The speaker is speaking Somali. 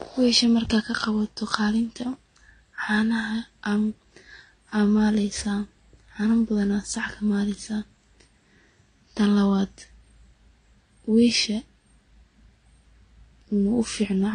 Wesha markad kaqawato qalinta, canaha aa maleysa, cana badan aya sac kamaleysa, tan lawad wesha muuficno